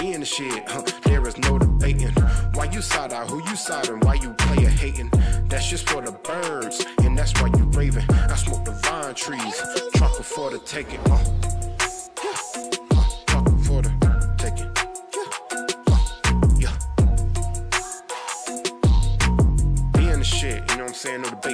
be in the shit, huh? there is no debating. Why you side out who you siding, why you player hating? That's just for the birds, and that's why you raving. I smoke the vine trees, chocolate for the taking. Uh. I'm saying? No debating,